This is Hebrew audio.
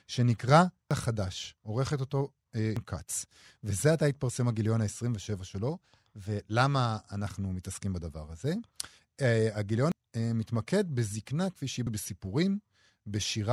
שנקרא החדש. עורכת אותו אה, כץ. וזה עתה התפרסם הגיליון ה-27 שלו, ולמה אנחנו מתעסקים בדבר הזה? אה, הגיליון אה, מתמקד בזקנה כפי שהיא בסיפורים, בשירה